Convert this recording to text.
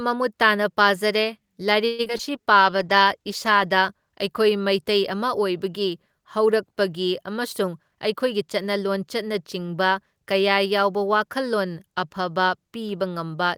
ꯃꯃꯨꯠ ꯇꯥꯅ ꯄꯥꯖꯔꯦ, ꯂꯥꯏꯔꯤꯛ ꯑꯁꯤ ꯄꯥꯕꯗ ꯏꯁꯥꯗ ꯑꯩꯈꯣꯏ ꯃꯤꯇꯩ ꯑꯃ ꯑꯣꯏꯕꯒꯤ ꯍꯧꯔꯛꯄꯒꯤ ꯑꯃꯁꯨꯡ ꯑꯩꯈꯣꯏꯒꯤ ꯆꯠꯅ ꯂꯣꯟꯆꯠꯅꯆꯤꯡꯕ ꯀꯌꯥ ꯌꯥꯎꯕ ꯋꯥꯈꯜꯂꯣꯟ ꯑꯐꯕ ꯄꯤꯕ ꯉꯝꯕ